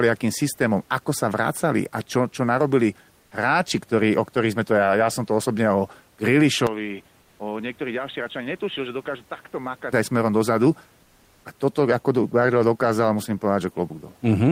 akým systémom, ako sa vracali a čo, čo narobili hráči, ktorí, o ktorých sme to, ja, ja som to osobne o Grilišovi, o niektorých ďalších hráčov netušil, že dokážu takto makať aj smerom dozadu. A toto, ako Guardiola dokázal, musím povedať, že klobúk dole. Uh-huh,